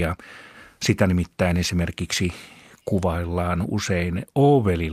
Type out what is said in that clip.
Sitä nimittäin esimerkiksi kuvaillaan usein